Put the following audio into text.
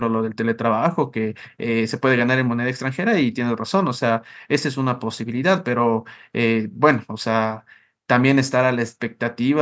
lo del teletrabajo, que eh, se puede ganar en moneda extranjera y tienes razón, o sea, esa es una posibilidad, pero eh, bueno, o sea, también estar a la expectativa